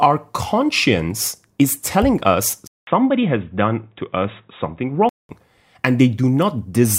our conscience is telling us somebody has done to us something wrong and they do not